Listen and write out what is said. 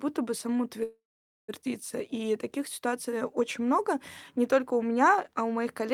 будто бы самоутвердиться. И таких ситуаций очень много, не только у меня, а у моих коллег,